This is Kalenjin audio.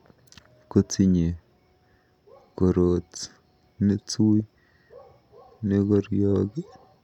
kotinye korot netui nekoriok